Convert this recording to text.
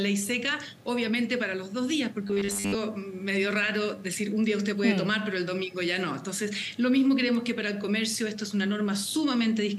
ley seca, obviamente para los dos días, porque hubiera sido medio raro decir un día usted puede mm. tomar, pero el domingo ya no. Entonces, lo mismo queremos que para el comercio, esto es una norma sumamente